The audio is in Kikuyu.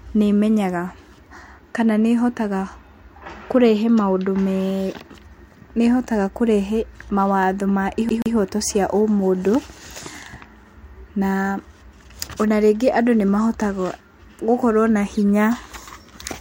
nĩĩmenyaga kana nĩĩhotaga kũrehe mawatho ma ihoto cia ũmũndũ, na ona rĩngĩ andũ nĩ mahotaga gũkorwo na